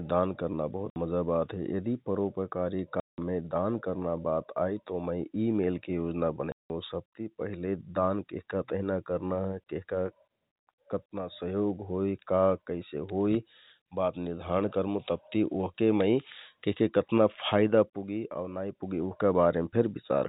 दान करना बहुत मजा बात हे यदि परोपकारी काममे दान करना बात आइ तौ मै यि मेलके योजना बनैमुँ । सबति पहिले दान केहना तेहना करना हे, केहका कतना सहयोग होइ, का कैसे होइ बात निर्धारण करमुँ तबति ओहके मै केहके कतना फाइदा पुगि आउ नाइ पुगि ओहका बारेम फेक बिचार